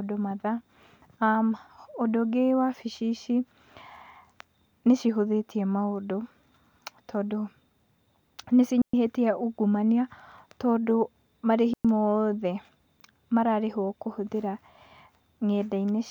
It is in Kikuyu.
mũndũ mathaa. Ũndũ ũngĩ wabici ici nĩ cihũthĩtie maũndũ, tondũ nĩ cinyihĩtie ungumania, tondũ marĩhi mothe mararĩhwo kũhũthĩra nenda-inĩ